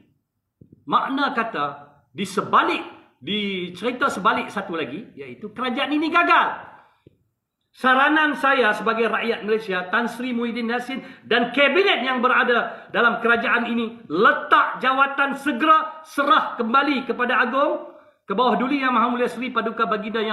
Makna kata, di sebalik, di cerita sebalik satu lagi, iaitu kerajaan ini gagal. Saranan saya sebagai rakyat Malaysia, Tan Sri Muhyiddin Yassin dan kabinet yang berada dalam kerajaan ini, letak jawatan segera serah kembali kepada Agong, ke bawah duli yang Maha Mulia Sri Paduka Baginda yang